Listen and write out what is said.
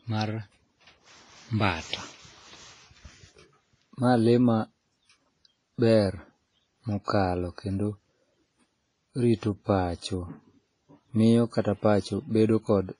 mar mbata. Ma lee ma ber mokalo kendo rito pacho miyo kata pacho bedo kod